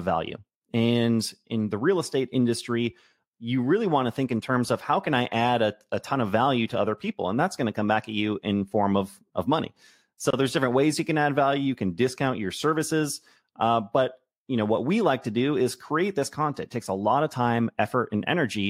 of value and in the real estate industry you really want to think in terms of how can i add a, a ton of value to other people and that's going to come back at you in form of of money so there's different ways you can add value you can discount your services uh, but you know what we like to do is create this content it takes a lot of time effort and energy